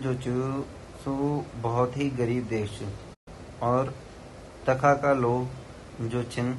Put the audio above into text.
बारे मा मेरु सुंडियू ची की भई उ थोड़ा गरीब देश ची पहली भोत गरीब छो अर छेत्रफला हिसाब से